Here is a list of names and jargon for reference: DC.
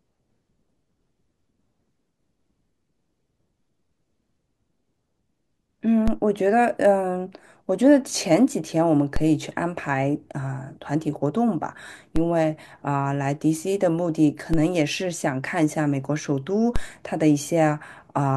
嗯，我觉得，嗯，我觉得前几天我们可以去安排啊、团体活动吧，因为啊、来 DC 的目的可能也是想看一下美国首都它的一些